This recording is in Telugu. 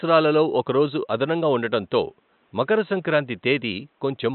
సంవత్సరాలలో ఒక రోజు అదనంగా ఉండడంతో, మకర సంక్రాంతి తేదీ కొంచెం